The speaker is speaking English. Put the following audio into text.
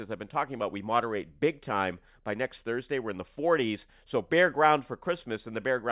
as I've been talking about, we moderate big time. By next Thursday, we're in the 40s. So bare ground for Christmas, and the bare ground's